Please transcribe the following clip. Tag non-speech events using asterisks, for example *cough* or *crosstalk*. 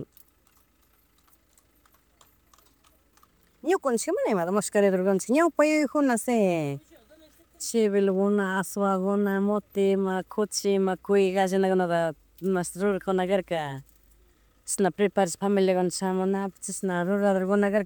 *noise* Ñuncanchik mana imata mashkaridurganchikka ñawpaka yuyaykuna shi *noise* chibilguna, atzuakuna, mote ima kuchi, ima cuy gallinakunata *noise* mashti rurakunakarka *noise* chishna preparashpa familiakuna shamunapuk chashna ruradorguna karka